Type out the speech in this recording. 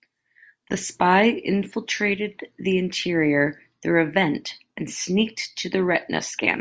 The spy infiltrated the interior through a vent and sneaked to the retina scanner.